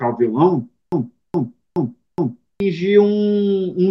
o violão, atingir um, um